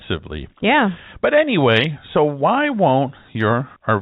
Yeah. But anyway, so why won't your